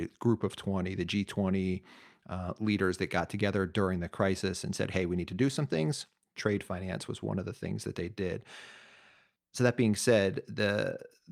group of 20, the G20 uh, leaders that got together during the crisis and said, hey, we need to do some things. Trade finance was one of the things that they did. So that being said, the,